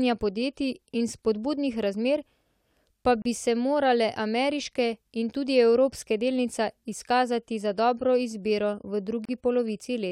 podjetij in spodbudnih razmer pa bi se morale ameriške in tudi evropske delnice izkazati za dobro izbiro v drugi polovici